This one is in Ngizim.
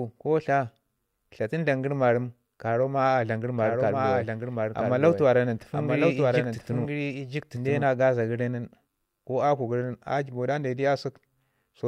ko tla, tla tunu dlamən gəri marəm ka ramau ma a a dlam gəri marəm na ɗibɗau bai. Amman lakwtu nən tufin gəri jiktu tunu na gaza gəri ko aku gərin a jəbau dan dayi di asək so